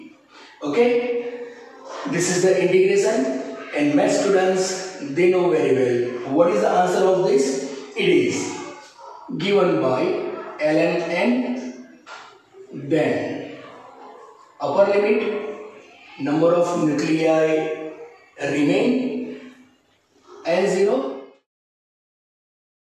Okay, this is the integration and math students they know very well what is the answer of this? It is given by ln n then upper limit number of nuclei remain. N0 number of nuclei